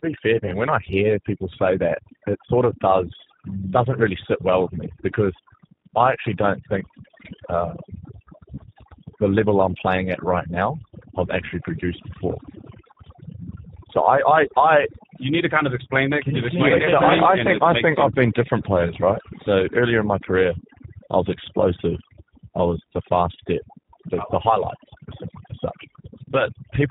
be fair, man, when I hear people say that it sort of does mm. doesn't really sit well with me because I actually don't think um, the level I'm playing at right now I've actually produced before. Mm. So I, I, I you need to kind of explain that because you, have explained you, so that I, I think I think sense. I've been different players, right? So earlier in my career, I was explosive. I was the fast step, the highlights, the highlights as, as such. But people